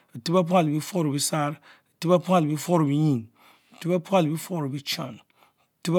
Betep bepul le befur le besarr, Betep bepual le befur le bienyi, Betep bepual le befur le becham, Betep